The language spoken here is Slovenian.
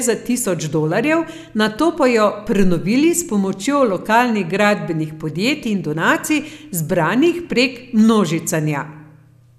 za tisoč dolarjev, nato pa jo prenovili s pomočjo lokalnih gradbenih podjetij in donacij, zbranih prek množicanja.